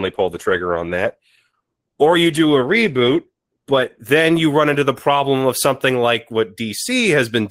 pull the trigger on that. Or you do a reboot, but then you run into the problem of something like what DC has been